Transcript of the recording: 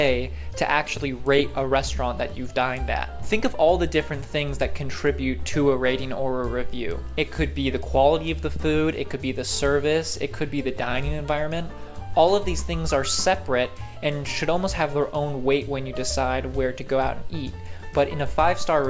way to actually rate a restaurant that you've dined at. Think of all the different things that contribute to a rating or a review. It could be the quality of the food, it could be the service, it could be the dining environment. All of these things are separate and should almost have their own weight when you decide where to go out and eat. But in a five star